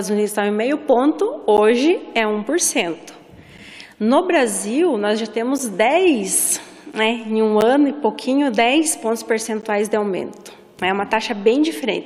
Unidos estava em meio ponto, hoje é 1%. No Brasil, nós já temos 10, né, em um ano e pouquinho, 10 pontos percentuais de aumento. É uma taxa bem diferente.